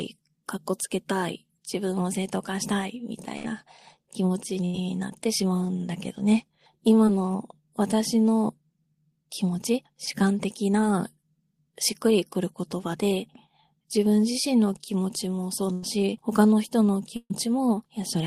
い、かっこつけたい、自分を正当化したい、みたいな気持ちになってしまうんだけどね。今の私の気持ち、主観的な、しっくりくる言葉で、自分自身の気持ちもそうだし、他の人の気持ちも、いや、それ